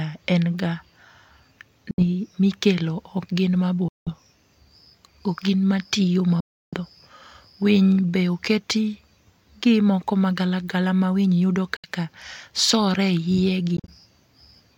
en ga mikelo ok gin mabudho. Ok gin matiyo mabudho winy be oketi gi moko magala gala ma winy yudo kaka sore eiyegi